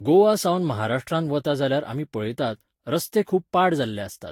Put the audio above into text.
गोंया सावन महाराष्ट्रांत वता जाल्यार आमी पळयतात, रस्ते खूब पाड जाल्ले आसतात.